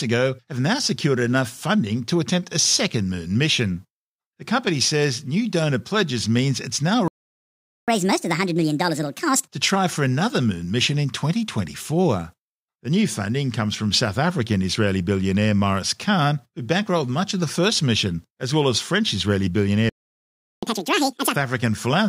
ago, have now secured enough funding to attempt a second moon mission. The company says new donor pledges means it's now raised most of the $100 million it'll cost to try for another moon mission in 2024. The new funding comes from South African Israeli billionaire Morris Kahn, who bankrolled much of the first mission, as well as French Israeli billionaire Patrick Drahi and South African